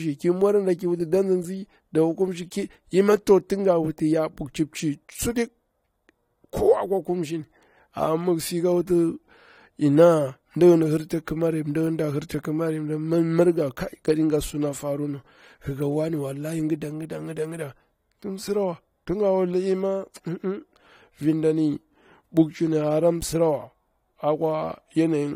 ki murara da ki wuti nda nzin zi dakwa kumshi, imi to ye bukchi mdi sutik akwa kumshin kowa akwa kumshin ni. Amma mi gi, si ko wuti ina mdi gim hir ti kimari, mdi gini hir ti kimari, mitimira nga kai goɗi gatti shna farum, ngi nga wane wallahi kida kida tin msirawa tin ga wuti inna nggin vindani bukchin a hera msirawa. Akwa yanyi